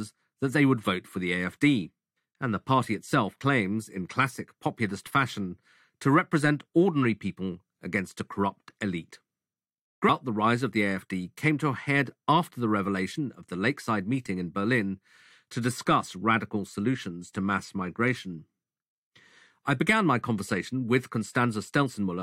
that they would vote for the AFD, and the party itself claims, in classic populist fashion, to represent ordinary people against a corrupt elite. about the rise of the AFD came to a head after the revelation of the Lakeside meeting in Berlin to discuss radical solutions to mass migration. I began my conversation with Constanze Stelzenmüller